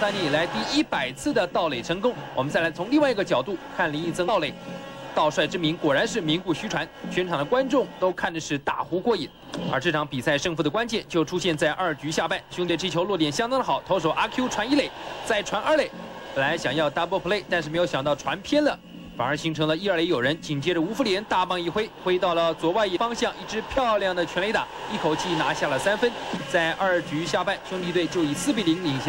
三年以来第一百次的盗垒成功。我们再来从另外一个角度看林义增盗垒，道帅之名果然是名不虚传，全场的观众都看的是大呼过瘾。而这场比赛胜负的关键就出现在二局下半，兄弟队这球落点相当的好，投手阿 Q 传一垒，再传二垒，本来想要 double play，但是没有想到传偏了。反而形成了一、二垒有人，紧接着吴福连大棒一挥，挥到了左外野方向，一支漂亮的全垒打，一口气拿下了三分。在二局下半，兄弟队就以四比零领先